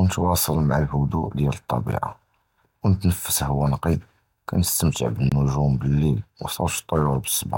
וְנִתְתַוְסַל מַע אִל-הֻדוּء דִיַּל אִל-טַבִיעָה, וְנִתְנַפַס הוּוַא נַקִי, קִנְסְתַמְתַע בַּאִל-נְגּוּם בַּאִל-לֵיל, וְסוּט אִל-טֻיוּר בַּאִל-סְבָּاح.